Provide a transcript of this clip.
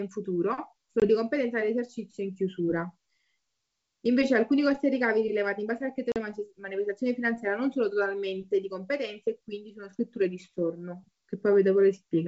in futuro, solo di competenza dell'esercizio in chiusura. Invece alcuni costi e ricavi rilevati in base al criterio manifes- manifestazione finanziaria non sono totalmente di competenza e quindi sono scritture di storno, che poi vedo le spiega.